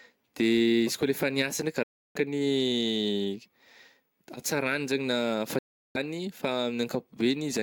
de izy koa le efa niasa ndraika ny hatsaragny zany na fahasimbagny fa amin'ny ankapobegny izy